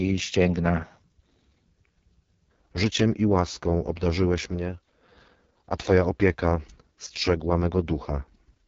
i ścięgna. Życiem i łaską obdarzyłeś mnie, a Twoja opieka strzegła mego ducha.